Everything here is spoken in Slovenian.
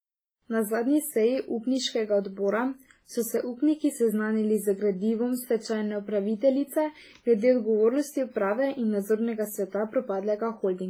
Na zadnji seji upniškega odbora so se upniki seznanili z gradivom stečajne upraviteljice glede odgovornosti uprave in nadzornega sveta propadlega holdinga.